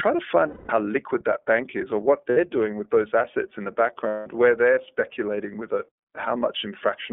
Try to find how liquid that bank is or what they're doing with those assets in the background, where they're speculating with it, how much in fractional